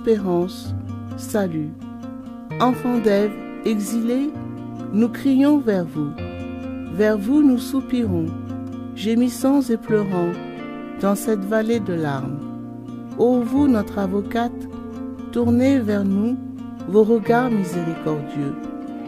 espérance. Salut. Enfant d'Ève, exilé, nous crions vers vous. Vers vous nous soupirons, gémissons et pleurant dans cette vallée de larmes ô vous, notre avocate, tournez vers nous vos regards miséricordieux.